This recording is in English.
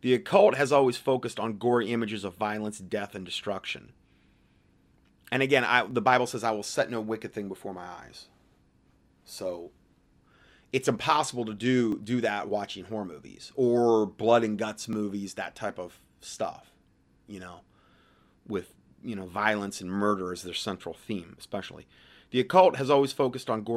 The occult has always focused on gory images of violence, death, and destruction. And again, I, the Bible says, I will set no wicked thing before my eyes. So it's impossible to do do that watching horror movies or blood and guts movies, that type of stuff, you know, with you know violence and murder as their central theme, especially. The occult has always focused on gory